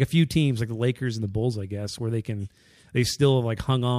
a few teams like the Lakers and the Bulls, I guess, where they can, they still like hung